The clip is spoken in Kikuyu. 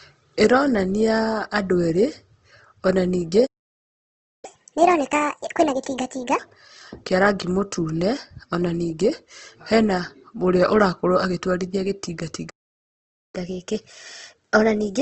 ĩronania, andũ eerĩ, ona ningĩ, nĩĩroneka kwĩna gĩtingatinga, kĩa rangi mũtune, ona ningĩ, hena ũrĩa ũrakorwo akĩtwarithia gĩtingatinga gĩkĩ. Ona ningĩ,